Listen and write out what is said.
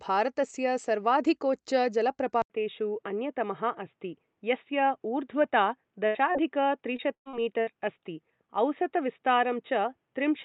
भारतस्य सर्वाधिकोच्चजलप्रपातेषु अन्यतमः अस्ति यस्य ऊर्ध्वता दशाधिक त्रिशतं मीटर् अस्ति, औसतविस्तारं च त्रिंशत्